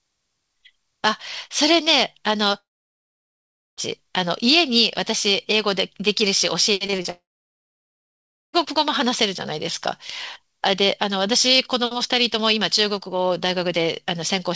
あ、それね、あの、ち、あの、家に私英語で、できるし教えれるじ国語も話せるじゃないですか。あ、で、あの、私、子供二人とも今中国語を大学で、あの、専攻